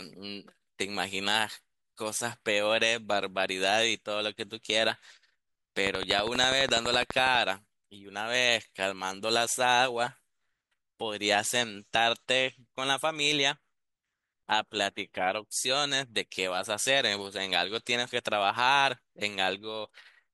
mm, te imaginas cosas peores, barbaridad y todo lo que tú quieras, pero ya una vez dando la cara y una vez calmando las aguas, podrías sentarte con la familia a platicar opciones de qué vas a hacer. eh, pues, en algo tienes que trabajar, en algo